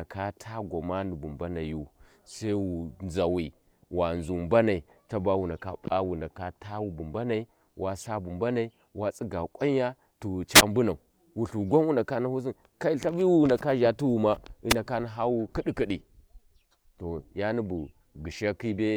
ndaka ta gwamani bu mbanagu Sai wu nzauwi wa nʒu mbanai caba wu ndaka wa tabu mbanai wa Saa bu mbanai wa tsigga kwaya tighu ca mbunau wulhu gwan wu ndaka nahu Sin kai lthavi wi wu ndaka zha tighuma hi ndaka nahawu kidikidi to yani bu gyishiyakhi bee